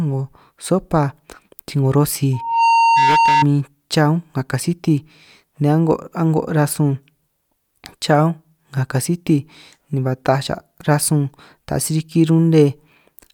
'ngo sopa si 'ngo rosi ni bé ta min cha únj nga kasiti nej a'ngo a'ngo rasun, cha únj nga kasiti ni ba taaj cha rasun ta si riki rune